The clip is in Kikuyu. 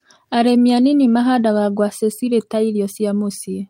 Arĩmi a nini mahandaga ngwacĩ cirĩ ta irio cia mũciĩ.